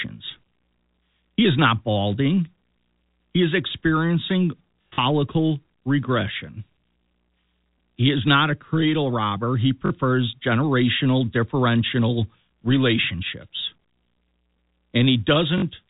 He is not balding. He is experiencing follicle regression. He is not a cradle robber. He prefers generational, differential relationships. And he doesn't